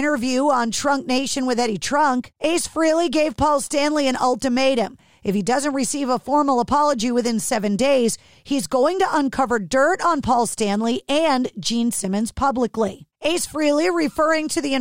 interview on Trunk Nation with Eddie Trunk, Ace Frehley gave Paul Stanley an ultimatum. If he doesn't receive a formal apology within seven days, he's going to uncover dirt on Paul Stanley and Gene Simmons publicly. Ace Frehley referring to the